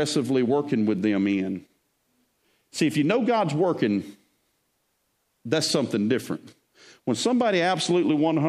progressively working with them in. See, if you know God's working, that's something different. When somebody absolutely